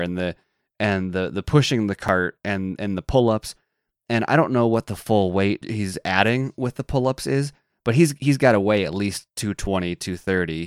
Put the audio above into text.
and the and the the pushing the cart and and the pull-ups and i don't know what the full weight he's adding with the pull-ups is but he's he's got to weigh at least 220, 230